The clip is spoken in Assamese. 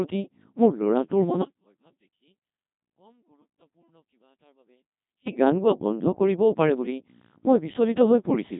প্ৰতি মোৰ ল’ৰাটোৰ মনত ভয়ভাৱ দেখি কম গুৰুত্বপূৰ্ণ কিবা এটাৰ বাবে সি গান গোৱা বন্ধ কৰিবও পাৰে বুলি মই বিচলিত হৈ পৰিছিলোঁ।